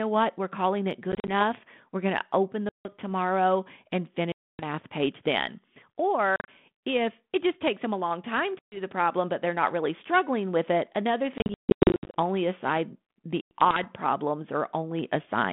know what? We're calling it good enough. We're going to open the book tomorrow and finish math page then. Or if it just takes them a long time the problem, but they're not really struggling with it, another thing you could do is only assign the odd problems or only assign